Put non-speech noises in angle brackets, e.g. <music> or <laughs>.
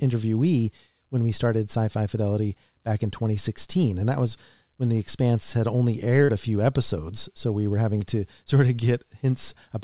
interviewee when we started Sci Fi Fidelity back in 2016. And that was when The Expanse had only aired a few episodes, so we were having to <laughs> sort of get hints about